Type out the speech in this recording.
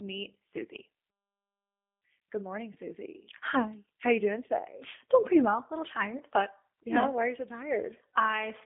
meet Susie. Good morning, Susie. Hi. How you doing today? Doing pretty well. A little tired, but yeah. No. Why are you so tired? I